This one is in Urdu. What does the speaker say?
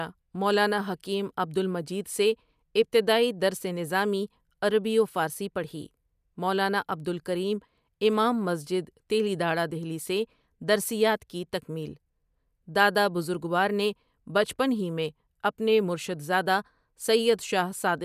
مولانا حکیم عبد المجید سے ابتدائی درس نظامی عربی وفارسی پڑھی، مولانا عبد الکریم امام مسجد تیلی داڑہ دہلی سے درسیات کی تکمیل دادا بزرگوار نے بچپن ہی میں اپنے مرشد زادہ سید شاہ صادق